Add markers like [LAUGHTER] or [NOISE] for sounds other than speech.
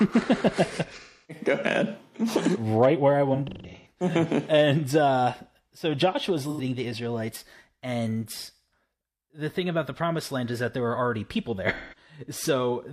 Go ahead. right where I wanted to be, [LAUGHS] and uh, so Joshua's leading the Israelites, and the thing about the promised land is that there were already people there. So